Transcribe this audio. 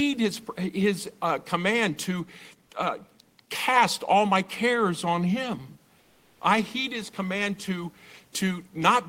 his, his uh, command to uh, cast all my cares on him. I heed his command to, to not